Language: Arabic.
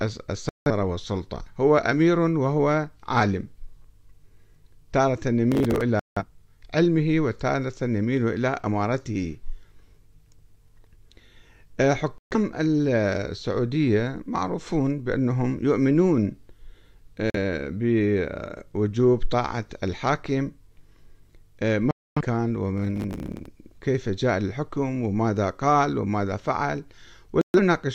السيطرة والسلطة هو أمير وهو عالم تارة يميل إلى علمه وتارة يميل إلى أمارته آه، حكام السعودية معروفون بأنهم يؤمنون آه، بوجوب طاعة الحاكم آه، مهما كان ومن كيف جاء للحكم وماذا قال وماذا فعل ولا يناقشون